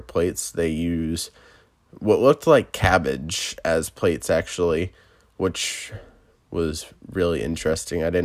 plates they use what looked like cabbage as plates actually which was really interesting i